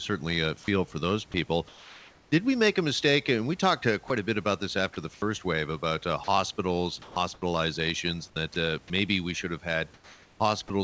certainly uh, feel for those people did we make a mistake? And we talked uh, quite a bit about this after the first wave about uh, hospitals and hospitalizations, that uh, maybe we should have had hospitals